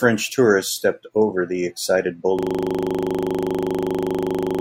French tourists stepped over the excited